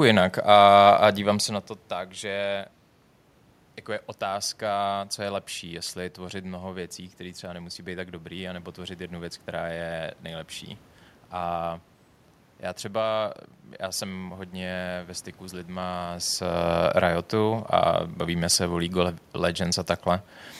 jinak a, a dívám se na to tak, že jako je otázka, co je lepší, jestli tvořit mnoho věcí, které třeba nemusí být tak dobrý, anebo tvořit jednu věc, která je nejlepší. A já třeba, já jsem hodně ve styku s lidma z eh, Riotu a bavíme se o League of Legends a takhle.